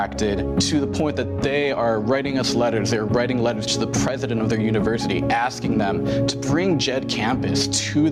impacted to the point that they are writing us letters, they're writing letters to the president of their university asking them to bring JED campus to